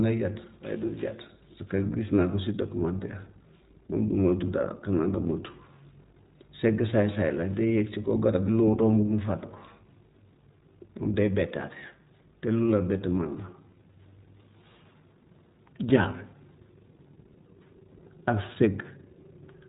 ngay jàdd waaye du jàdd parce que gis naa ko si documentaire moom du moytu dara xanaa nga moytu ko. Segg saay-saay la day yéeg si kaw garab lu romb mu fàdd ko, moom day bettaate te lu la bett mën la jaan ak segg